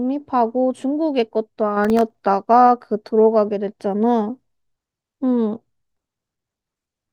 독립하고 중국의 것도 아니었다가 그 들어가게 됐잖아. 응,